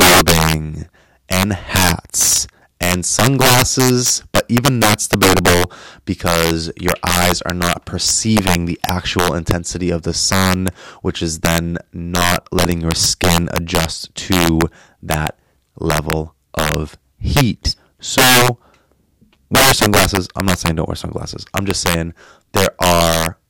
clothing and hats and sunglasses, but even that's debatable because your eyes are not perceiving the actual intensity of the sun, which is then not letting your skin adjust to that level of heat. So, wear your sunglasses. I'm not saying don't wear sunglasses. I'm just saying there are